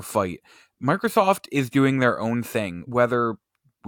fight. Microsoft is doing their own thing, whether